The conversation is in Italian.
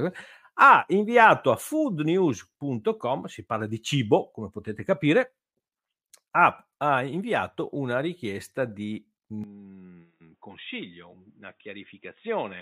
eh, ha inviato a foodnews.com, si parla di cibo, come potete capire, ha, ha inviato una richiesta di mh, mm, consiglio, una chiarificazione.